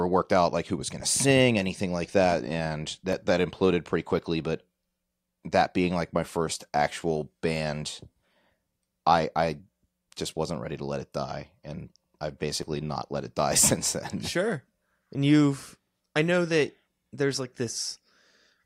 worked out like who was going to sing, anything like that, and that that imploded pretty quickly. But that being like my first actual band, I I just wasn't ready to let it die, and I've basically not let it die since then. Sure, and you've I know that there's like this